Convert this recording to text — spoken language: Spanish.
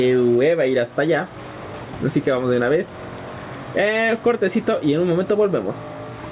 hueva ir hasta allá. Así que vamos de una vez. Eh, cortecito y en un momento volvemos.